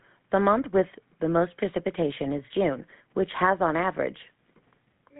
The month with the most precipitation is June, which has on average.